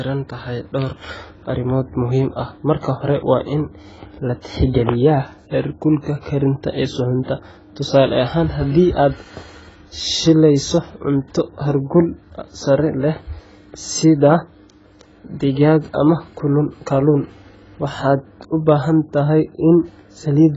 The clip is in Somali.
xiran tahay dhowr arrimood muhiim ah. Marka hore, waa in la tixgeliyaa heerkulka karinta ee suxuunta. Tusaale ahaan, haddii aad shiilayso cunto heerkul sare leh sida digaag ama kalluun, waxaad u baahan tahay saliid